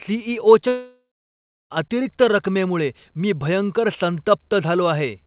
सी.ई.ओ.च्या अतिरिक्त रकमेमुळे मी भयंकर संतप्त झालो आहे.